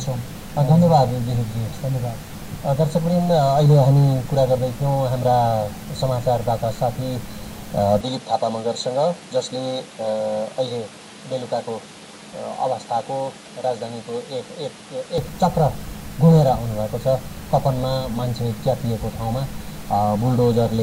धन्यवाद दिलीपजी धन्यवाद दर्शकवृन्द अहिले हामी कुरा गर्दै गर्दैथ्यौँ हाम्रा समाचारदाता साथी दिलीप थापा मगरसँग जसले अहिले बेलुकाको अवस्थाको राजधानीको एक एक एक चक्र घुमेर आउनुभएको छ कपनमा मान्छे च्यापिएको ठाउँमा बुलडोजरले